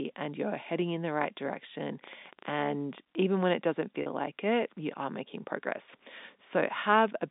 and you're heading in the right direction and even when it doesn't feel like it you are making progress so have a